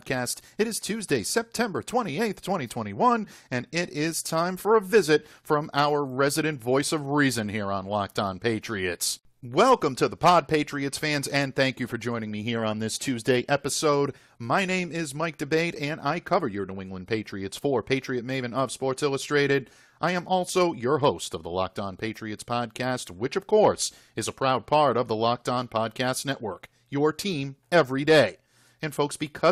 podcast. It is Tuesday, September 28th, 2021, and it is time for a visit from our resident voice of reason here on Locked On Patriots. Welcome to the Pod Patriots fans, and thank you for joining me here on this Tuesday episode. My name is Mike D'Abate, and I cover your New England Patriots for Patriot Maven of Sports Illustrated. I am also your host of the Locked On Patriots podcast, which, of course, is a proud part of the Locked On Podcast Network, your team every day. And folks, because